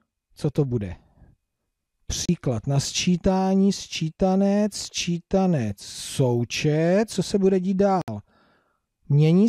Co to bude? Příklad na sčítání, sčítanec, sčítanec, součet. Co se bude dít dál? Mění